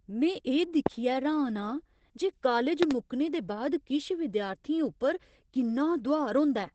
में एह् दिक्खियै र्हान आं जे कालज मुक्कने दे बाद किश विद्यार्थियें उप्पर किन्ना दुहार होंदा ऐ।